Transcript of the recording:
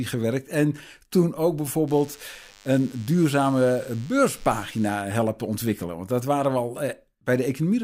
gewerkt. En toen ook bijvoorbeeld een duurzame beurspagina helpen ontwikkelen. Want dat waren we al eh, bij de economieredactie